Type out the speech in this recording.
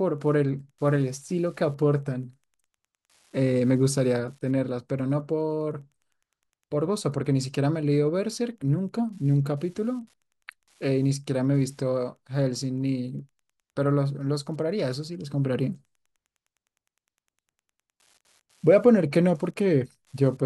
por, por el, por el estilo que aportan. eh, me gustaría tenerlas, pero no por, por gozo, porque ni siquiera me he leído Berserk, nunca, ni un capítulo, eh, y ni siquiera me he visto Hellsing, ni... pero los, los compraría, eso sí, los compraría. Voy a poner que no, porque yo pues